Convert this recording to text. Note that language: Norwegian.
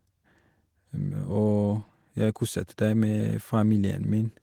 Og jeg koset deg med familien min.